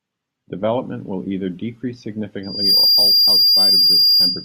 Development will either decrease significantly or halt outside of this temperature